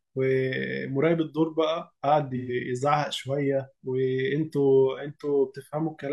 ومراقب الدور بقى قعد يزعق شوية وانتوا انتوا بتفهموا الكلام